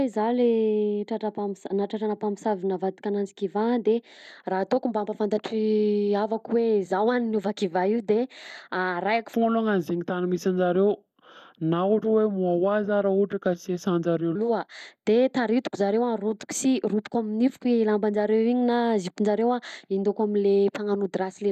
hoe zah le tratra mpamos- nahatratrana mpamosavy navadikinazy kiva de raha ataoko mba ampafatatry ny havako hoe zah hoa niova kiva io de arahiko foagna longany zegny tany misy anjareo na ohatra hoe mi-wawa zah raha ohatra sy esan-drareo loha de taritiko zareo roitiko si roitiko amin'ny nifiko i lambanjareo iny na ziponjareo indaonko aminy le mpagnano ody rasy le